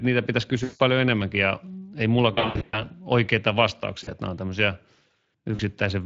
niitä pitäisi kysyä paljon enemmänkin ja ei mullakaan mitään oikeita vastauksia, että nämä on tämmöisiä yksittäisen